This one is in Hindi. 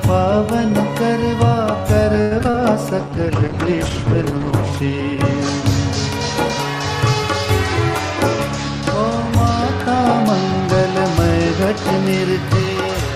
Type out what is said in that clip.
पावन करवा करवा सकल विश्वनोषी ओ माता मंगलमय घट निर्थे